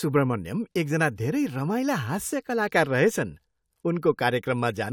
सुब्रमण्यम एकजना धेरै रमाइला हास्य कलाकार रहेछन्। उनको कार्यक्रममा जानु